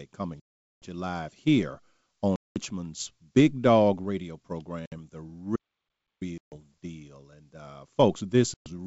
coming you live here on Richmond's Big Dog radio program, The Really Real Deal. And uh, folks, this